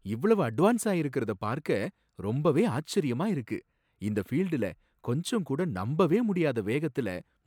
இவ்வளவு அட்வான்ஸாயிருக்குறத பார்க்க ரொம்பவே ஆச்சரியமா இருக்கு. இந்த ஃபீல்டுல கொஞ்சம் கூட நம்பவே முடியாத வேகத்துல